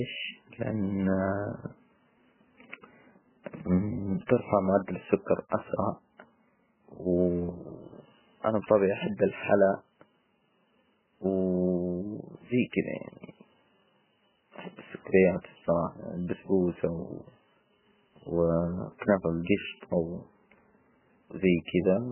ليش؟ لأن، بترفع معدل السكر أسرع، و أنا بطبعي، أحب الحلى، وزي كده يعني، بحب السكريات بصراحة البسبوسة، وكنافة بالقشطة وزي كده